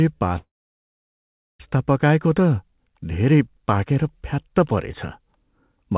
pasta पकाएको त धेरै पाकेर फ्यात्त परेछ,